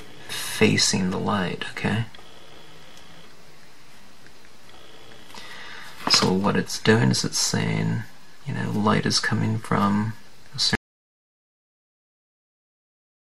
facing the light, okay? So what it's doing is it's saying, you know, light is coming from a certain